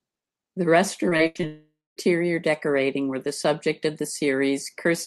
The restoration interior decorating were the subject of the series "Kirstie's